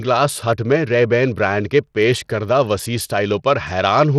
سنگلاس Hut میں Ray-Ban brand کے پیش کردہ وسیع اسٹائلوں پر حیران